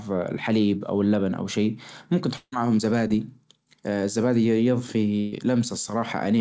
خليها جنب يدك اذا كان مثلا ما تقرأ كتب دينية تخليها في المكان